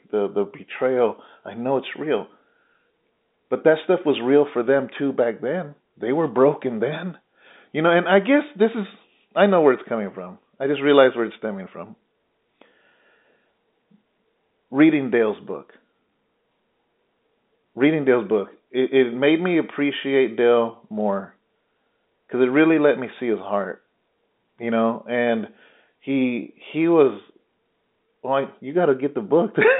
the, the betrayal, I know it's real. But that stuff was real for them too back then. They were broken then. You know, and I guess this is, I know where it's coming from. I just realized where it's stemming from. Reading Dale's book reading Dale's book, it, it made me appreciate Dale more because it really let me see his heart, you know. And he he was like, you got to get the book.